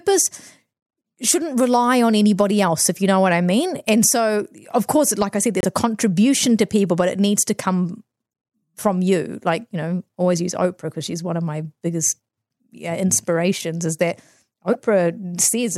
shouldn't rely on anybody else, if you know what I mean. And so, of course, like I said, there's a contribution to people, but it needs to come from you. Like, you know, always use Oprah because she's one of my biggest yeah, inspirations is that Oprah says